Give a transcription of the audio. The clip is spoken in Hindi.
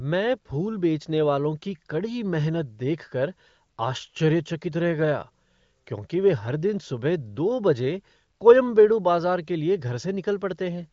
मैं फूल बेचने वालों की कड़ी मेहनत देक कर आश्चर्य चकित रह गया क्योंकि वे हर दिन सुबह दो बजे कोयम्बेडु बाजार के लिए घर से निकल पड़ते हैं।